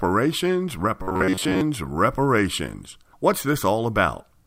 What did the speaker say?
reparations, reparations, reparations. What's this all about?